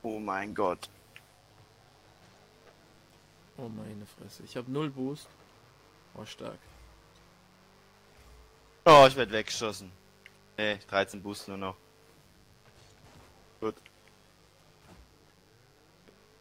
Oh mein Gott. Oh meine Fresse. Ich habe null Boost. Oh, stark. Oh, ich werde weggeschossen. Nee, 13 Boost nur noch. Gut.